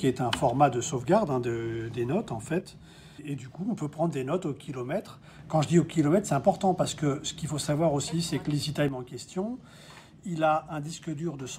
qui est un format de sauvegarde hein, des notes en fait. Et du coup, on peut prendre des notes au kilomètre. Quand je dis au kilomètre, c'est important parce que ce qu'il faut savoir aussi, c'est que l'EasyTime en question, il a un disque dur de